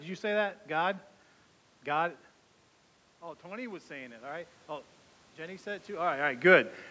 you say that? God? God? Oh, Tony was saying it, all right. Oh, Jenny said it too. All right, all right, good.